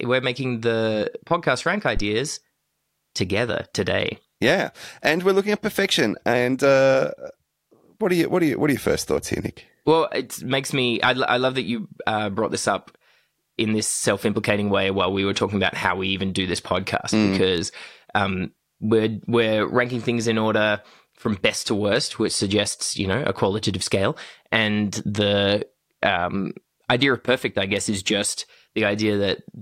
We're making the podcast rank ideas together today. Yeah, and we're looking at perfection. And uh, what are you? What are you? What are your first thoughts here, Nick? Well, it makes me. I, I love that you uh, brought this up in this self-implicating way while we were talking about how we even do this podcast mm. because um, we're we're ranking things in order from best to worst, which suggests, you know, a qualitative scale. And the um, idea of perfect, I guess, is just the idea that